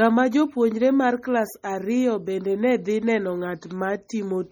kama japuonjre mar Klas Ariyo bende ne dhi neno ng�at ma timo